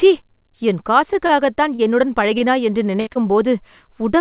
சீ.. என் காசுக்காகத்தான் என்னுடன் பழகினாய் என்று நினைக்கும்போது